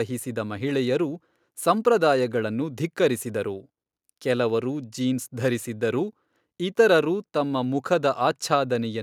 ಭಾಗವಹಿಸಿದ ಮಹಿಳೆಯರು ಸಂಪ್ರದಾಯಗಳನ್ನು ಧಿಕ್ಕರಿಸಿದರು, ಕೆಲವರು ಜೀನ್ಸ್ ಧರಿಸಿದ್ದರು, ಇತರರು ತಮ್ಮ ಮುಖದ ಆಚ್ಛಾದನೆಯನ್ನು